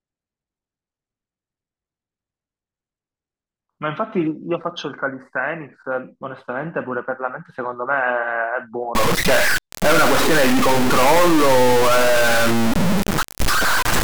Ma infatti io faccio il calisthenics, eh, onestamente pure per la mente secondo me è buono, perché è una questione di controllo, ehm,